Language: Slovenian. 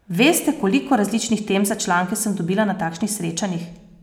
Veste, koliko različnih tem za članke sem dobila na takšnih srečanjih?